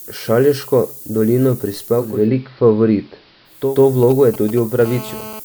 Šaleško dolino prispel kot velik favorit, to vlogo je tudi upravičil.